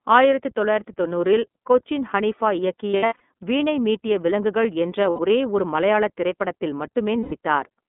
ஆயிரத்தி தொள்ளாயிரத்தி தொண்ணூறில் கொச்சின் ஹனிஃபா இயக்கிய வீணை மீட்டிய விலங்குகள் என்ற ஒரே ஒரு மலையாளத் திரைப்படத்தில் மட்டுமே நடித்தார்.